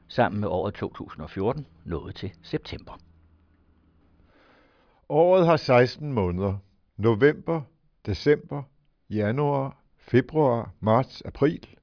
sammen med året 2014 nået til september. Året har 16 måneder. November, december, januar, februar, marts, april.